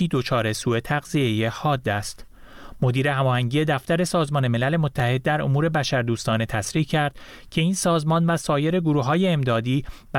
دچار سوء تغذیه حاد است. مدیر هماهنگی دفتر سازمان ملل متحد در امور بشردوستانه تصریح کرد که این سازمان و سایر گروه های امدادی